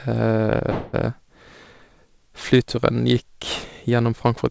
Flyturen gikk gjennom Frankfurt